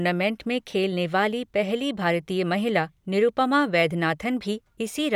tournament में खेलने वाली पहली भारतीय महिला निरुपमा वैद्यनाथन भी इसी